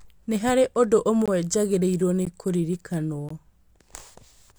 nĩ harĩ ũndũ ũmwe njagĩrĩirũo nĩ kũririkanwo.